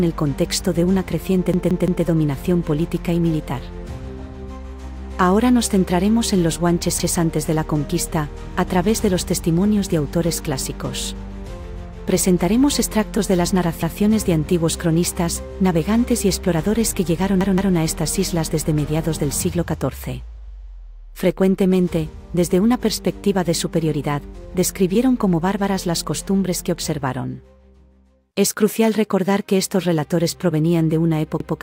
el contexto de una creciente dominación política y militar. Ahora nos centraremos en los guanches antes de la conquista, a través de los testimonios de autores clásicos. Presentaremos extractos de las narraciones de antiguos cronistas, navegantes y exploradores que llegaron a estas islas desde mediados del siglo XIV frecuentemente, desde una perspectiva de superioridad, describieron como bárbaras las costumbres que observaron. Es crucial recordar que estos relatores provenían de una época